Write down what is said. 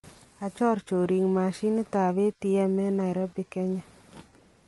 Kachoor choriik maashinitab ATM en Nairobi , Kenya